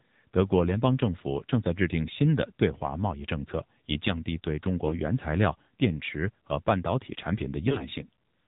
德国联邦政府正在制定新的对华贸易政策，以降低对中国原材料、电池和半导体产品的依赖性。